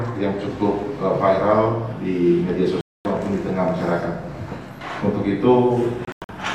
yang cukup eh, viral di media sosial maupun di tengah masyarakat. Untuk itu